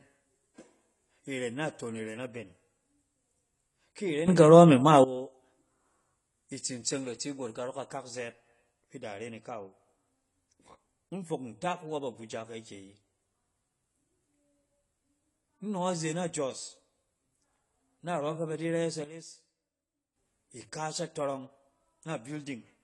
iren naton iren na ben. ki ren karɔ me ma wɔ, itsin tsengida tsi got karɔ kakak zɛɛt fi da iren ika awo. in fok nta kuwɔp abuja kɛ akyɛ yi. Inɔɔ ze na jos, narɔ fɛ ba di rɛs ares ikaas atɔrɔng na building,